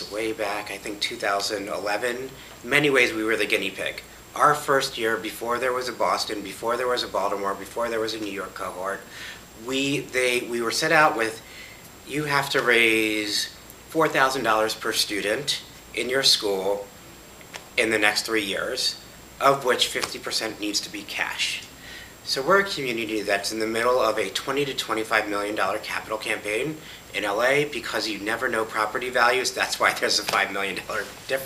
way back, I think 2011. In many ways, we were the guinea pig. Our first year, before there was a Boston, before there was a Baltimore, before there was a New York cohort, we, they, we were set out with you have to raise $4,000 per student in your school in the next three years, of which 50% needs to be cash. So we're a community that's in the middle of a 20 to 25 million dollar capital campaign in LA because you never know property values. That's why there's a five million dollar